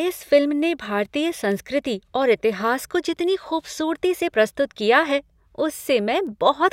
इस फ़िल्म ने भारतीय संस्कृति और इतिहास को जितनी ख़ूबसूरती से प्रस्तुत किया है उससे मैं बहुत